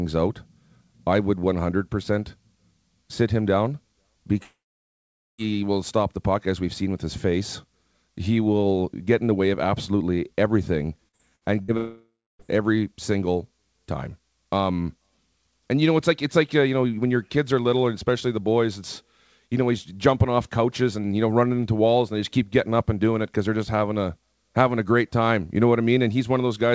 things out, I would 100% sit him down because he will stop the puck, as we've seen with his face. He will get in the way of absolutely everything and give every single time. Um, and you know, it's like it's like uh, you know when your kids are little, and especially the boys, it's you know he's jumping off couches and you know running into walls, and they just keep getting up and doing it because they're just having a having a great time. You know what I mean? And he's one of those guys